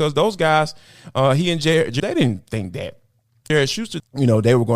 those guys, uh, he and Jared, Jared Shuster, they didn't think that you know they were going